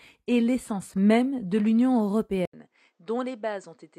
est l'essence même de l'Union européenne, dont les bases ont été